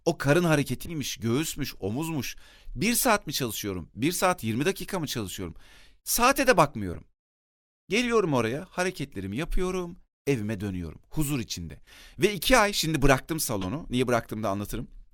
O karın hareketiymiş, göğüsmüş, omuzmuş. Bir saat mi çalışıyorum? Bir saat yirmi dakika mı çalışıyorum? Saate de bakmıyorum. Geliyorum oraya, hareketlerimi yapıyorum evime dönüyorum. Huzur içinde. Ve iki ay şimdi bıraktım salonu. Niye bıraktım da anlatırım.